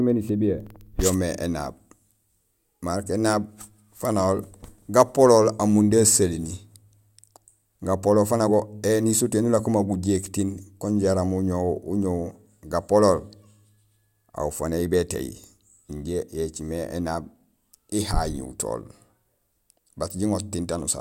nisébiyé yo yoomé énaab. Marok énaab fanahol gapolool amundé asaléni, gapolool fanago éni surtout éni ulako ma gujéék tiin kun jaraam uñoow gapolool aw fanahi bétééy injé yo écimé énaab ihañihutool bat jiŋoot tiin tnuur sa.